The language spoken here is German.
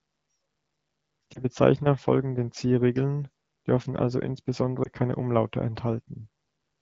Bezeichner folgen den C-Regeln, dürfen also insbesondere keine Umlaute enthalten.